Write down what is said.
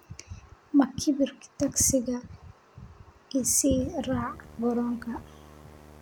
Makhribkii tagsi ii sii raac garoonka